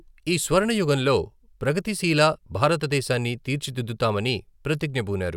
ఈ స్వర్ణ యుగంలో ప్రగతిశీల భారతదేశాన్ని తీర్చిదిద్దుతామని ప్రతిజ్ఞబూనారు.